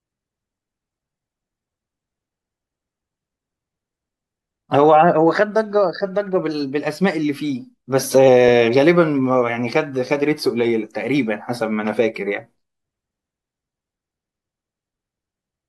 هو هو خد ضجة خد ضجة بال... بالأسماء اللي فيه بس آه، غالبا ما- يعني خد خد ريتس قليلة تقريبا حسب ما أنا فاكر يعني